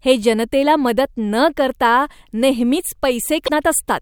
हे जनतेला मदत न करता नेहमीच पैसे प्रयत्नात असतात.